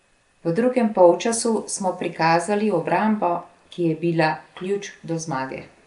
V drugem polčasu smo prikazali obrambo, ki je bila ključ do zmage.